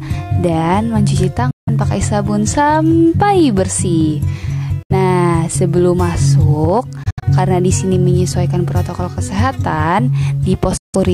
dan mencuci tangan pakai sabun sampai bersih. Nah, sebelum masuk, karena di sini menyesuaikan protokol kesehatan, di pos